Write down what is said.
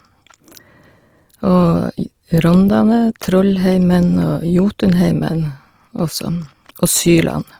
Og j Rondane, Trollheimen og Jotunheimen også, og Sylan.